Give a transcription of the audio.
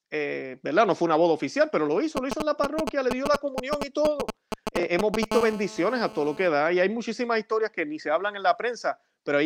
eh, ¿verdad? No fue una boda oficial, pero lo hizo, lo hizo en la parroquia, le dio la comunión y todo. Eh, hemos visto bendiciones a todo lo que da y hay muchísimas historias que ni se hablan en la prensa pero ahí